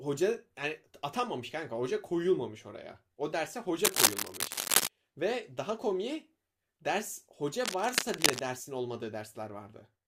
Hoca yani atanmamış kanka. Hoca koyulmamış oraya. O derse hoca koyulmamış. Ve daha komiği ders hoca varsa bile dersin olmadığı dersler vardı.